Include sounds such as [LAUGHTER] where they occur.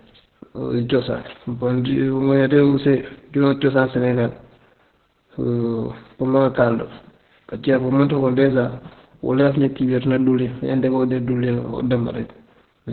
incoosan. Impëënáanţí, mëëyaţí use [HESITATION] bëënjúŋar coosan senegal: [HESITATION] pëërëmer káalëëndú, káanceep pumëënţ wun deja ulef injí kimbíríţ dí díwëlin. Maanjá deemba koonde díwëlin owo dëëmba rek